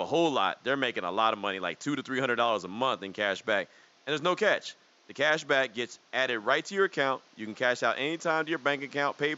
a whole lot, they're making a lot of money, like two to three hundred dollars a month in cash back, and there's no catch. The cash back gets added right to your account. You can cash out anytime to your bank account,